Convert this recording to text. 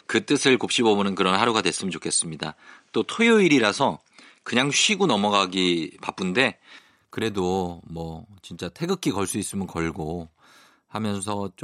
그 뜻을 곱씹어보는 그런 하루가 됐으면 좋겠습니다. 또 토요일이라서 그냥 쉬고 넘어가기 바쁜데 그래도 뭐 진짜 태극기 걸 수 있으면 걸고 하면서